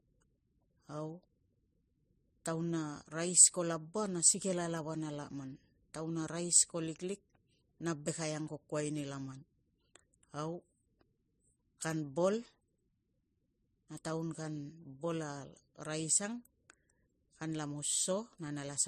au taun a rais ko laba na sikei alaba na laman, taun a rais ko liklik na bekai angkuai ni laman, au kan bol na taun kan bol a rais ang kanla moso na nala